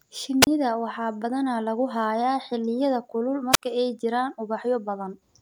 Shinnida waxaa badanaa lagu hayaa xilliyada kulul marka ay jiraan ubaxyo badan.